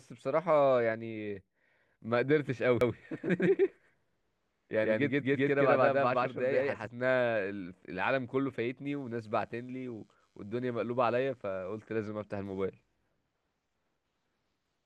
بصراحة يعني ما قدرتش قوي يعني جيت جيت كده بعدها بعشر دقايق حسيت ان أنا العالم كله فايتني وناس بعتنلي و... والدنيا مقلوبة عليا فقلت لازم افتح الموبايل